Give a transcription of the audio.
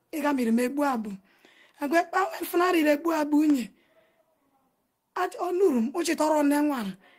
iriaba bua buo ire ornor ushi dot omewana